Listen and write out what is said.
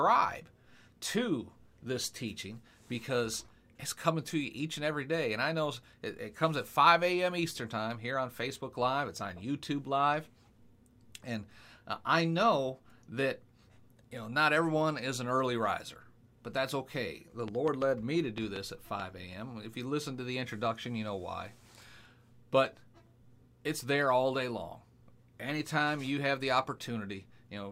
to this teaching because it's coming to you each and every day. And I know it, it comes at 5 a.m. Eastern Time here on Facebook Live, it's on YouTube Live. And uh, I know that you know not everyone is an early riser but that's okay. The Lord led me to do this at 5 a.m. If you listen to the introduction, you know why. But it's there all day long. Anytime you have the opportunity, you know,